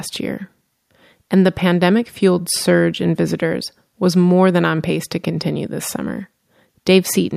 last year. And the pandemic fueled surge in visitors was more than on pace to continue this summer. Dave Seaton